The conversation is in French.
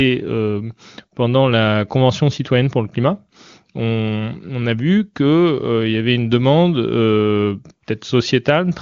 pendant la Convention citoyenne pour le climat. On, a vu qu'il y avait une demande peut-être sociétale